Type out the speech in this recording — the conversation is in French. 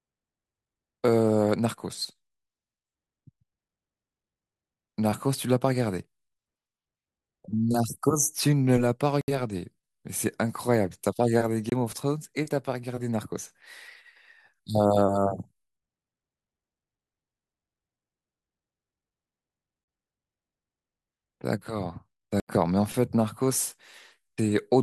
Euh, Narcos. Narcos, tu l'as pas regardé. Narcos, tu ne l'as pas regardé. Mais c'est incroyable. T'as pas regardé Game of Thrones et t'as pas regardé Narcos. Euh, d'accord, d'accord. Mais en fait, Narcos, C'est